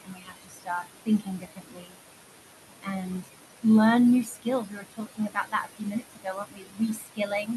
and we have to start thinking differently and learn new skills. We were talking about that a few minutes ago, weren't we? Reskilling